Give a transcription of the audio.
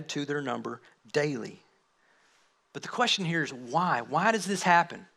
to their number daily. But the question here is why? Why does this happen?